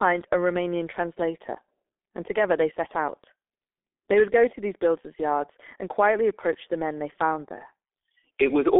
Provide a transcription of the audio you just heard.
find a Romanian translator, and together they set out. They would go to these builders' yards and quietly approach the men they found there. It was